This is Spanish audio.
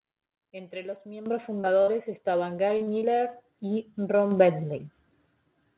Entre los miembros fundadores estaban Gary Miller y Ron Bentley.